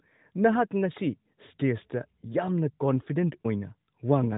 ꯉꯁꯤ ꯅꯍꯥꯛ ꯉꯁꯤ ꯁ꯭ꯇꯦꯖꯇ ꯌꯥꯝꯅ ꯀꯟꯐꯤꯗꯦꯟꯠ ꯑꯣꯏꯅ ꯋꯥ